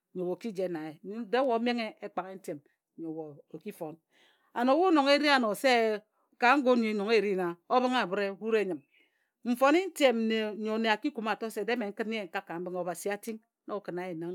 nyo we o ki jen na ye dee we omenghe ekpak i ntem nyo we o ki fon an ebhu nong e ri ano se ka ngun nyi nong e ri na obhǝnghe obhǝre wut e nyǝm. Nfone ntem nne nyo nne a ki kume a to se dee mme n kǝn ye n kak ka mbǝnghe Obhasi ating na o kǝna ye